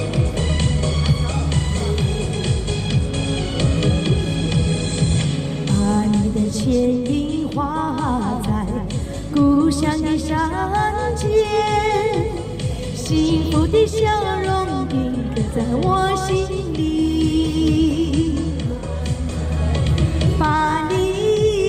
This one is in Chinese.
倩影花在故乡的山间，幸福的笑容定格在我心里。把你